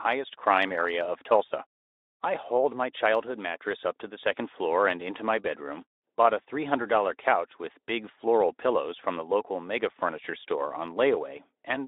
highest crime area of Tulsa. I hauled my childhood mattress up to the second floor and into my bedroom, bought a $300 couch with big floral pillows from the local mega furniture store on layaway, and